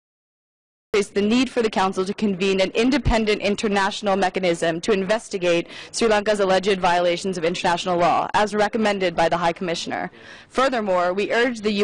the need for the Council to convene an independent international mechanism to investigate Sri Lanka's alleged violations of international law, as recommended by the High Commissioner. Furthermore, we urge the